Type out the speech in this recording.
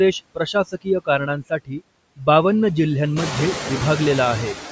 प्रदेश प्रशासकीय कारणांसाठी बावन्न जिल्ह्यांमध्ये विभागलेला आहे.